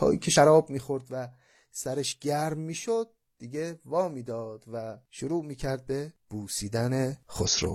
هایی که شراب میخورد و سرش گرم میشد دیگه وا میداد و شروع میکرد به بوسیدن خسرو